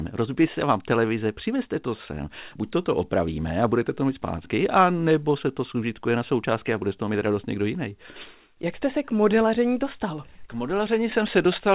Rozbije se vám televize, přivezte to sem. Buď toto opravíme a budete to mít zpátky, a nebo se to služitkuje na součástky a bude z toho mít radost někdo jiný. Jak jste se k modelaření dostal? K modelaření jsem se dostal